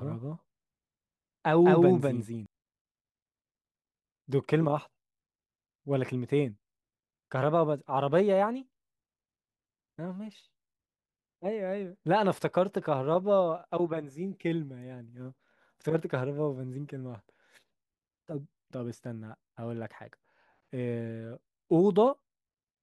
كهرباء او بنزين دول كلمة واحدة ولا كلمتين كهرباء وبنزين. عربية يعني اه ماشي ايوه ايوه لا انا افتكرت كهرباء او بنزين كلمة يعني اه افتكرت كهرباء وبنزين كلمة واحدة طب طب استنى اقول لك حاجة آه، أوضة